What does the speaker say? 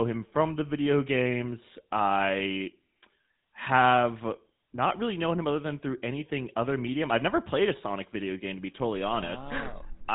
him from the video games. I have not really known him other than through anything other medium. I've never played a Sonic video game to be totally honest.